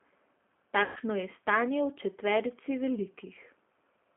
Takšno je stanje v četverici velikih.